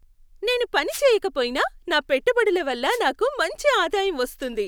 నేను పనిచేయక పోయినా నా పెట్టుబడుల వల్ల నాకు మంచి ఆదాయం వస్తోంది.